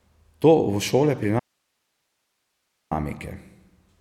To v šole prinaša dinamike.